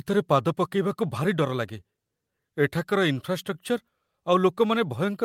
ଭିତରେ ପାଦ ପକେଇବାକୁ ଭାରି ଡର ଲାଗେ । ଏଠାକାର ଇନଫ୍ରାଷ୍ଟ୍ରକ୍ଚର ଆଉ ଲୋକମାନେ ଭୟଙ୍କର